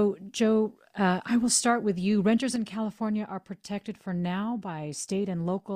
Joe, uh, I will start with you. Renters in California are protected for now by state and local